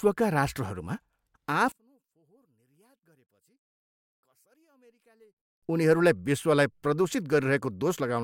विश्वका राष्ट्रहरूमा आफ्नो फोहोर निर्यात गरेपछि कसरी अमेरिकाले उनीहरूलाई विश्वलाई प्रदूषित गरिरहेको दोष लगाउन